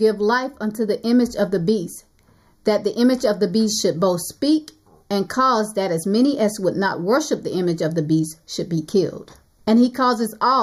give life unto the image of the beast, that the image of the beast should both speak and caused that as many as would not worship the image of the beast should be killed. And he causes all,